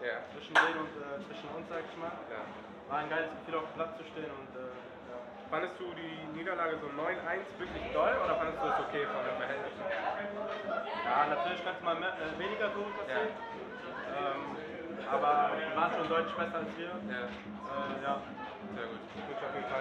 Ja. Zwischen denen und äh, zwischen uns, sag ich mal. Ja. War ein geiles Gefühl, auf dem Platz zu stehen und äh, Fandest du die Niederlage so 9-1 wirklich doll oder fandest du es okay von den Verhältnissen? Ja, natürlich könnte man mehr, äh, weniger Tore passieren. Ja. Ähm, aber wir waren schon deutlich besser als wir. Ja. Äh, ja. Sehr gut. Ich wünsche auf jeden Fall